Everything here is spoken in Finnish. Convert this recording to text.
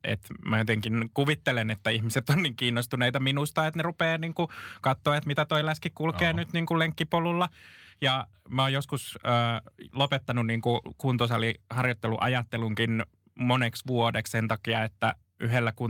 että mä jotenkin kuvittelen, että ihmiset on niin kiinnostuneita minusta, että ne rupeaa niin kuin katsoa, että mitä toi läski kulkee Oho. nyt niin kuin lenkkipolulla. Ja mä oon joskus äh, lopettanut niin kuin kuntosaliharjoitteluajattelunkin moneksi vuodeksi sen takia, että yhdellä